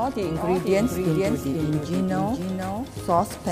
put all the ingredients into the Ingenio